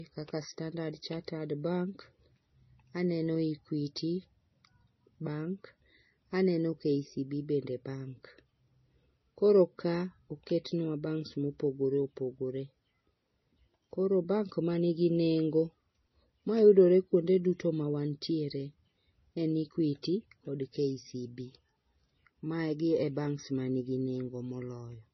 kaka standard charted bank, aneno equity bank, aneno KCB bende bank. Koro ka oketwa banks mopogore opogore. Koro bank manigi nego mayudore kuonde duto ma wantiere en equity gi KCB, magi e banks manigi nengo moloyo.